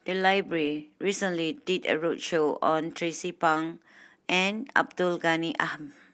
the library recently did a roadshow on Tracie Pang and Abdul Ghani